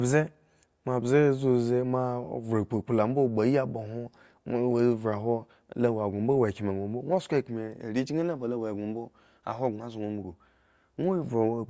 ombze mo mbze zi uzi ma vhe kpukpu mbo kpha yiamba hwon moa vhe hwo la wo gno mbola wo kmw gno mbo ŋuro sko ekme are chki la balo wo gno mbo ahogbren so ŋwo ambugu ŋwo vhe